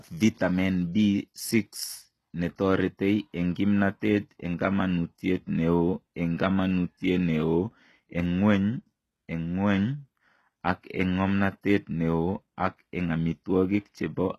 vitamini B6 ne toretei eng' kimnateet eng' kamanuutyet ne oo eng' kamanuutyet ne oo eng' ng'wony, eng' ng'wony ak eng' ng'omnateet ne oo, ak eng' amitwogik che po